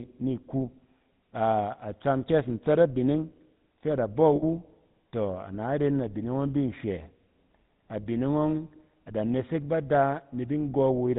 niku. A acam kɛ atsin tsɛt abining fɛ ada bↄ iwu, tↄ ana ren abining ↄng bi nhywɛ abining ↄng ada nesek ba da, ni binggↄ wu